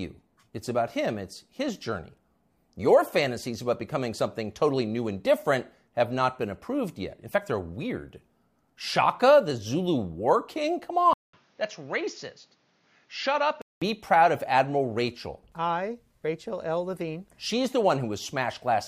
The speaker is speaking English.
you. It's about him, it's his journey. Your fantasies about becoming something totally new and different have not been approved yet. In fact, they're weird. Shaka, the Zulu war king? Come on, that's racist. Shut up and be proud of Admiral Rachel. I, Rachel L. Levine. She's the one who was smashed glass